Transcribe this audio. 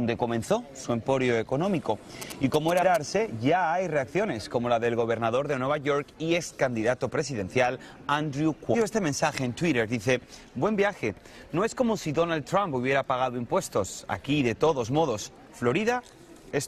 donde comenzó su emporio económico. Y como era esperarse, ya hay reacciones, como la del gobernador de Nueva York y ex candidato presidencial Andrew Cuomo, este mensaje en Twitter. Dice, buen viaje, no es como si Donald Trump hubiera pagado impuestos, aquí de todos modos Florida es